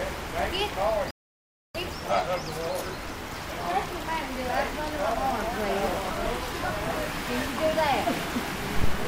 กี้นี่ไม่เหลือก็เลยบอกว่าเหลือถึงจะได้